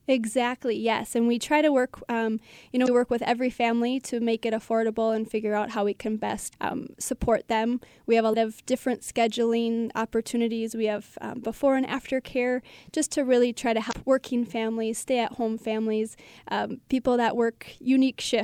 Exactly, yes. And we try to work, um, you know, work with every family to make it affordable and figure out how we can best um, support them. We have a of different scheduling opportunities. We have um, before and after care just to really try to help working families, stay at home families, um, people that work unique shifts,